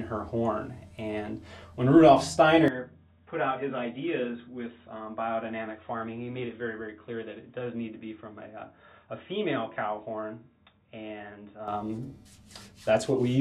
her horn. And when Rudolf Steiner put out his ideas with um, biodynamic farming, he made it very, very clear that it does need to be from a, uh, a female cow horn and um, that's what we